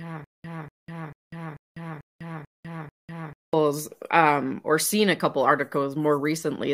articles um or seen a couple articles more recently